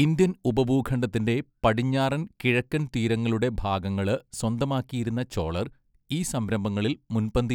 Indian ഉപഭൂഖണ്ഡത്തിന്റെ പടിഞ്ഞാറൻ, കിഴക്കൻ തീരങ്ങളുടെ ഭാഗങ്ങള് സ്വന്തമാക്കിയിരുന്ന ചോളർ ഈ സംരംഭങ്ങളിൽ